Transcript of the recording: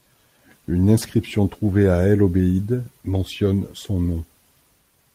Une inscription trouvée à El-Obeid mentionne son nom.